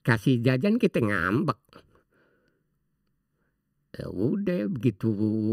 jajan kite ngambek. Ya udeh, begitu